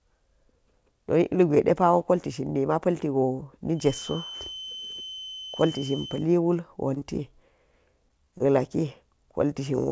wai ilgwa̱i ɗepa̱wo koltishin nima̱ pa̱lti ni jotso, kolti shin pa̱li klul wonti, yekla̱ki koltishin wo